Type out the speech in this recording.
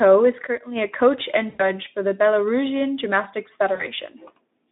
is currently a coach and judge for the Belarusian Gymnastics Federation.